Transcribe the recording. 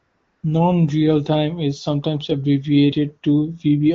Non-real-time is sometimes abbreviated to